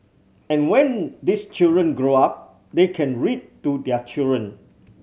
and when these children grow up they can read to their children